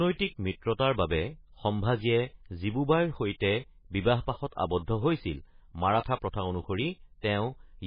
ৰাজনৈতিক মিত্ৰতাৰ বাবে সম্ভাজীয়ে জীৱুবাইৰ সৈতে বিবাহপাশত আবদ্ধ হৈছিল, মাৰাঠা প্ৰথা অনুসৰি তেওঁ